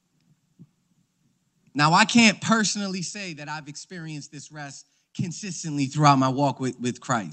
Now, I can't personally say that I've experienced this rest consistently throughout my walk with, with Christ.